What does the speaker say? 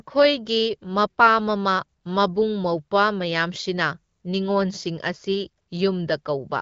ꯃꯈꯣꯏꯒꯤ ꯃꯄꯥ ꯃꯃꯥ ꯃꯕꯨꯡ ꯃꯧꯄ꯭ꯋꯥ ꯃꯌꯥꯝꯁꯤꯅ ꯅꯤꯉꯣꯟꯁꯤꯡ ꯑꯁꯤ ꯌꯨꯝꯗ ꯀꯧꯕ꯫